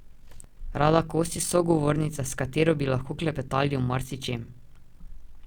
Rada Kos je sogovornica, s katero bi lahko klepetali o marsičem.